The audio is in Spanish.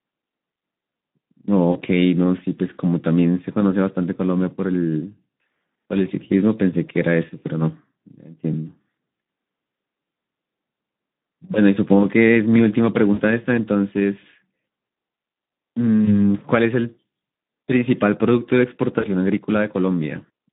Oh, Ok, no, sí, pues como también se conoce bastante Colombia por el, por el ciclismo, pensé que era ese, pero no, ya entiendo. Bueno, y supongo que es mi última pregunta esta, entonces, mm, ¿cuál es el principal producto de exportación agrícola de Colombia?